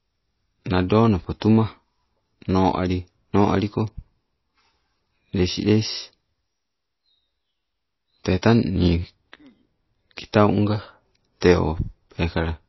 nado napo tuma, no ali no aliko, lesles, tee tang nii kitaunga tee o peekala,